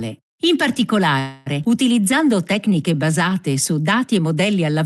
In particolare, utilizzando tecniche basate su dati e modelli